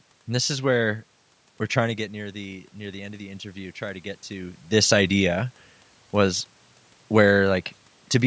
And this is where we're trying to get near the near the end of the interview try to get to this idea was where like to be